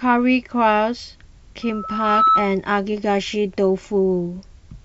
Currywurst Kimbap and Agedashi Dofu